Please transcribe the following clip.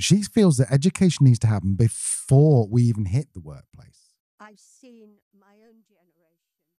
she feels that education needs to happen before we even hit the workplace. I've seen my own generation,